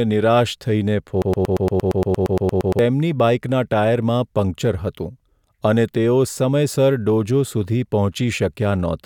નિરાશ થઈને ફોન તેમની બાઇકનાં ટાયરમાં પંક્ચર હતું અને તેઓ સમયસર ડોજો સુધી પહોંચી શક્યા નહોતા.